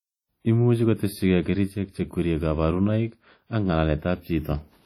Imuchi koteshikei kerchek che kwerie kabarunaik ak ngalalet ab chito.